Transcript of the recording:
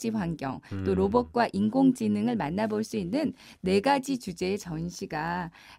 환경, 음. 또 로봇과 인공지능을 만나볼 수 있는 네 가지 주제의 전시가